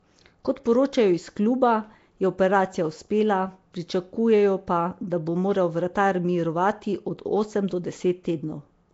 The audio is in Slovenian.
Kot poročajo iz kluba, je operacija uspela, pričakujejo pa, da bo moral vratar mirovati od osem do deset tednov.